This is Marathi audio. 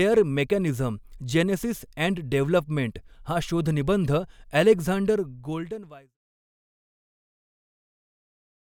there mechanism, genesis and development' हा शोधनिबंध अलेक्झांडर गोल्डनवायजर या मानववंशशास्त्रज्ञाने आयोजित